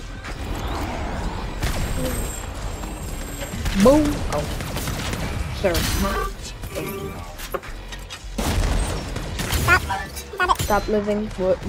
Boom. Oh. Sir. Stop. Stop it. Stop living. What,